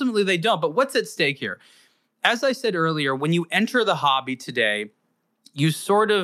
they don't. But what's at stake here? As I said earlier, when you enter the hobby today, you sort